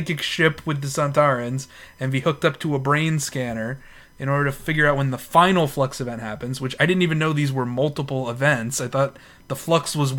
ship with the Sontarans and be hooked up to a brain scanner in order to figure out when the final flux event happens, which I didn't even know these were multiple events. I thought the flux was